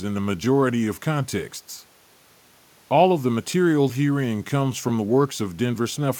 in the majority of contexts. All of the material herein comes from the works of Denver Snuffer,